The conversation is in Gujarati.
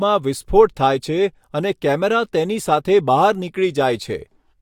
વિસ્ફોટ થાય છે અને કેમેરા તેની સાથે બહાર નીકળી જાય છે.